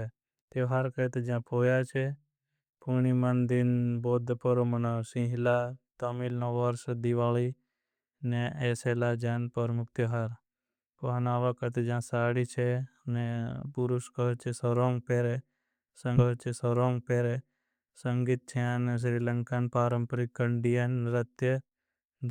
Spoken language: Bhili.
है कहते जाँ पोया चे। पुर्णी मान दिन बोद्ध परमुना। शिंहिला न वर्ष दिवाली एसेला जाँ परमुक तिवहार कहते। जाँ साडी चे आने पुरुष कहवे सब रंग पहरे छे आणि कलड़िया। नृत्य